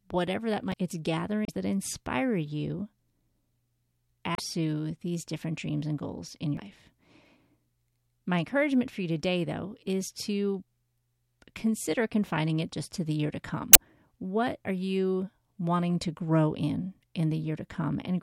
Whatever that might it's gathering that inspire you as pursue these different dreams and goals in your life. My encouragement for you today, though, is to consider confining it just to the year to come. what are you wanting to grow in in the year to come? And